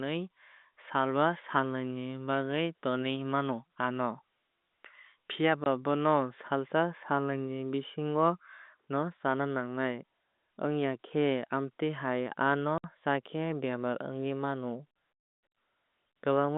salba salnwui ni bagwui bagwi tonui mano aa no. Phiaba bono salsa salnui ni bisingo no chana nangnai ongya khe amutui hai aa no chakhe bemar ongui mano. Kwbangma